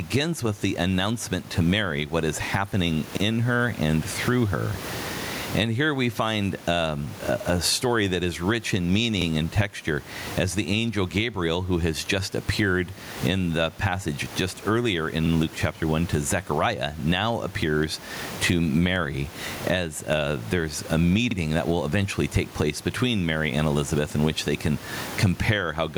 begins with the announcement to Mary what is happening in her and through her. And here we find um, a story that is rich in meaning and texture as the angel Gabriel, who has just appeared in the passage just earlier in Luke chapter 1 to Zechariah, now appears to Mary as uh, there's a meeting that will eventually take place between Mary and Elizabeth in which they can compare how